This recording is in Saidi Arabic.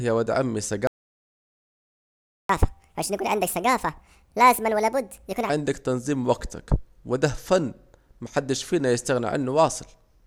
يا واد عمي سجافة، وعشان يكون عندك سجافة لازما ولابد يكون عندك تنظيم وقتك، وده فن محدش فينا يستغنى عنه واصل